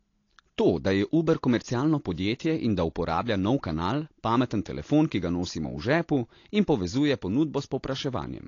To, da je Uber komercialno podjetje in da uporablja nov kanal, pameten telefon, ki ga nosimo v žepu, in povezuje ponudbo s povpraševanjem.